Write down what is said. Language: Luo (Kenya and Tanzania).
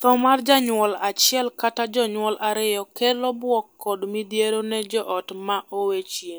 Thoo mar janyuol achiel kata jonyuol ariyo kelo buok kod midhiero ne joot ma owee chien.